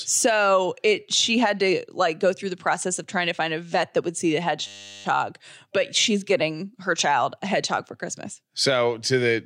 So it she had to like go through the process of trying to find a vet that would see the hedgehog, but she's getting her child a hedgehog for Christmas. So to the